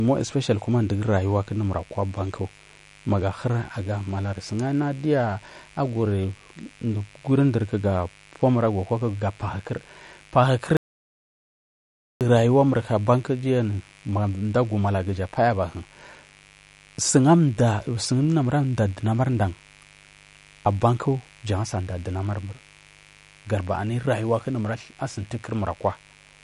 more especially dugu rayuwa dumur akwa abanku, magu ahuri malari sufuna guyi aguri ndurkuga powa agu akwaku ga pahukur pahukurku rayuwar murku abanku ma mdu agumala kiga payaba, sugudu mdumur amda duramari dan, abanku jan asuda ga mdiya dunamarmur gadubari anu rayuwaku ndumur asathai kumur akwa.